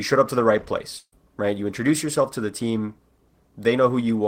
showed up to the right place, right? You introduce yourself to the team. They know who you